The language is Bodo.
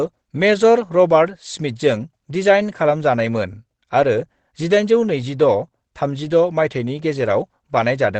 मेजर रबार्ट स्मिथजों डिजाइन खालामजानायमोन आरो 1826-36 मायथायनि गेजेराव बानायजादोंमोन।